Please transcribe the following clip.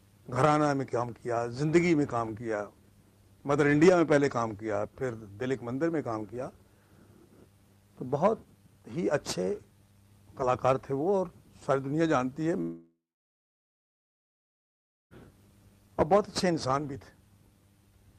घराना में काम किया ज़िंदगी में काम किया मदर इंडिया में पहले काम किया फिर दिलिक मंदिर में काम किया तो बहुत ही अच्छे कलाकार थे वो और सारी दुनिया जानती है और बहुत अच्छे इंसान भी थे